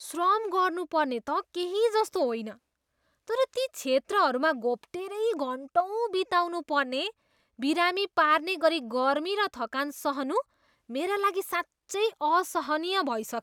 श्रम गर्नुपर्ने त केही जस्तो होइन, तर ती क्षेत्रहरूमा घोप्टेरै घन्टौँ बिताउनु पर्ने, बिरामी पार्ने गरी गर्मी र थकान सहनु मेरा लागि साँच्चै असहनीय भइसक्यो।